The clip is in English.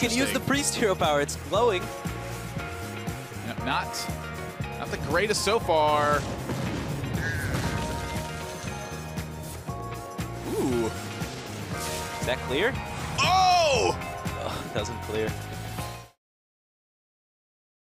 can use the Priest Hero power. It's glowing. No, not, not the greatest so far. Ooh. Is that clear? Oh! Oh, doesn't clear. Does that clear?